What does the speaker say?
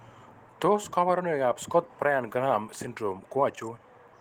Tos kabarunoik ab Scott Bryant Graham syndrome ko achon?